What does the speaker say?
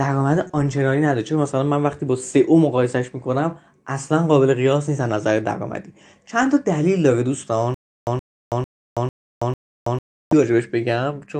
درآمد آنچنانی نداره چون مثلا من وقتی با سئو مقایسش میکنم اصلا قابل قیاس نیست نظر درآمدی چند تا دلیل داره دوستان راجبش بگم چون